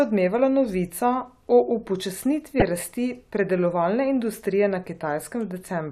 odmevala novica o upočasnitvi rasti predelovalne industrije na Kitajskem v decembru.